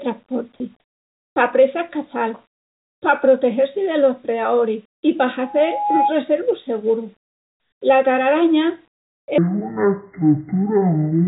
trasporti, pa presas caçal, pa protegel-si delos depredaoris i pa hazel un reselvu seguru. La tararaña es una estrutura mu